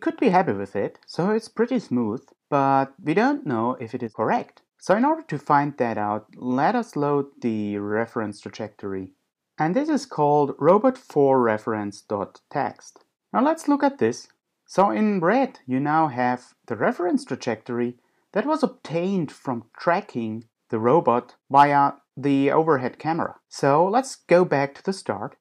could be happy with it, so it's pretty smooth, but we don't know if it is correct. So in order to find that out, let us load the reference trajectory. And this is called robot 4 referencetxt Now let's look at this. So in red, you now have the reference trajectory that was obtained from tracking the robot via the overhead camera. So let's go back to the start.